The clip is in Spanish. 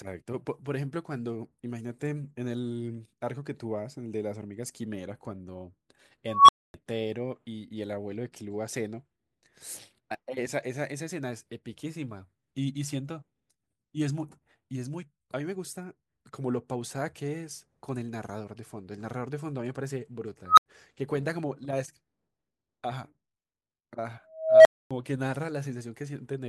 Exacto. Po- Por, ejemplo, cuando, imagínate en el arco que tú vas, en el de las hormigas quimeras, cuando netero y, y el abuelo de Clú a seno, a- esa, esa, esa escena es epiquísima. Y, y siento, y es muy, y es muy, a mí me gusta como lo pausada que es con el narrador de fondo. El narrador de fondo a mí me parece brutal, que cuenta como la, des- ajá, ajá, como que narra la sensación que siente